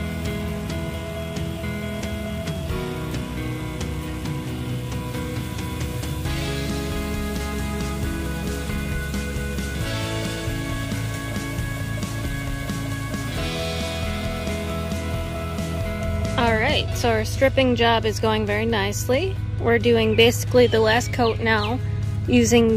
All right, so our stripping job is going very nicely. We're doing basically the last coat now using